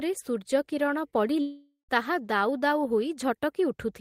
ସୂର୍ଯ୍ୟ କିରଣ ପଡ଼ିଲେ, ତାହା ଦାଉ ଦାଉ ହୋଇ ଝଟକି ଉଠୁଥିଲା